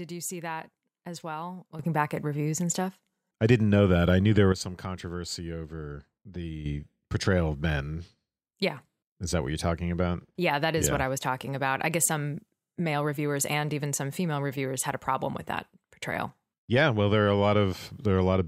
Did you see that as well, looking back at reviews and stuff? I didn't know that. I knew there was some controversy over the portrayal of men. Yeah. Is that what you're talking about? Yeah, that is yeah. what I was talking about. I guess some male reviewers and even some female reviewers had a problem with that trail. Yeah, well, there are a lot of there are a lot of